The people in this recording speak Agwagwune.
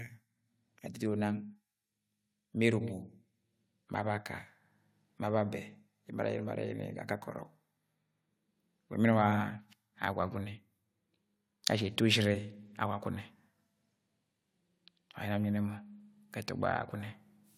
adodoro nang mẹ eromo ma baka ma babe. emo ara ayẹnẹ mọ arẹ yẹnẹ ga akake ọrọk wa emen ọrọk agwagunẹ ashi eto ushiri agwagunẹ wa nẹ nam nyẹnẹ mọ ga ẹtọgbọ agwagunẹ,